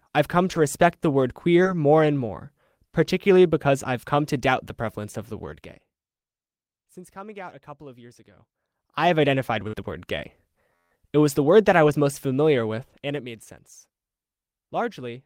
I've come to respect the word queer more and more, particularly because I've come to doubt the prevalence of the word gay. Since coming out a couple of years ago, I have identified with the word gay. It was the word that I was most familiar with, and it made sense. Largely,